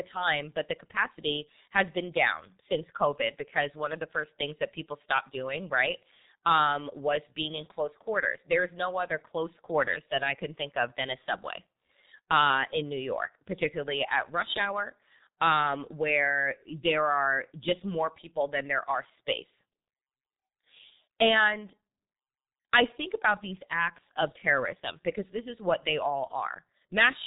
time, but the capacity has been down since COVID because one of the first things that people stopped doing, right, um, was being in close quarters. There is no other close quarters that I can think of than a subway uh, in New York, particularly at rush hour, um, where there are just more people than there are space. And I think about these acts of terrorism because this is what they all are. Mass